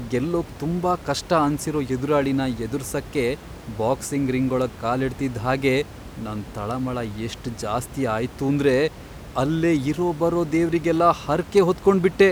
ಗೆಲ್ಲೋಕ್ ತುಂಬಾ ಕಷ್ಟ ಅನ್ಸಿರೋ ಎದುರಾಳಿನ ಎದುರ್ಸಕ್ಕೆ ಬಾಕ್ಸಿಂಗ್ ರಿಂಗೊಳಗ್ ಕಾಲಿಡ್ತಿದ್ಹಾಗೇ ನನ್ ತಳಮಳ ಎಷ್ಟ್ ಜಾಸ್ತಿ ಆಯ್ತೂಂದ್ರೆ ಅಲ್ಲೇ ಇರೋಬರೋ ದೇವ್ರಿಗೆಲ್ಲ ಹರ್ಕೆ ಹೊತ್ಕೊಂಬಿಟ್ಟೆ.